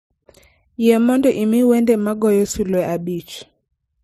Yie mondo imi wende ma goyo sulwe abich